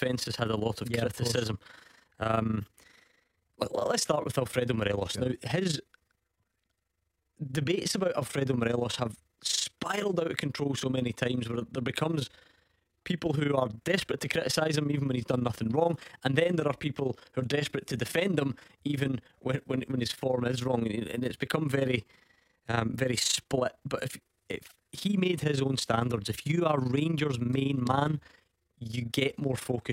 defence has had a lot of yeah, criticism. Of um, let, us start with Alfredo Morelos. Yeah. Now, his debates about Alfredo Morelos have spiraled out of control so many times where there becomes people who are desperate to criticise him even when he's done nothing wrong, and then there are people who are desperate to defend him even when when, when his form is wrong, and it's become very, um, very split. But if if he made his own standards, if you are Rangers' main man, you get more focus,